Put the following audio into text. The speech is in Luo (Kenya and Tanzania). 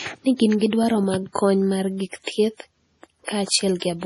Ni gin gi dwaro mar kony mag gik thieth kaachiel gi abuog